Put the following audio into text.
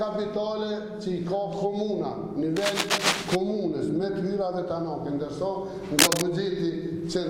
kapitale që i ka komuna, nivel komunës, me të hyrave të anokë, ndërso nga budjeti